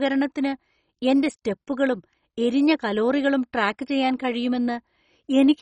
ഉപകരണത്തിന് എന്‍റെ സ്റ്റെപ്പുകളും എരിഞ്ഞ കലോറികളും ട്രാക്ക് ചെയ്യാൻ കഴിയുമെന്ന് എനിക്ക്